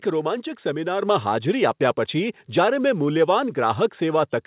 રોમાંચક સેમિનારમાં હાજરી આપ્યા પછી જ્યારે મેં મૂલ્યવાન ગ્રાહક સેવા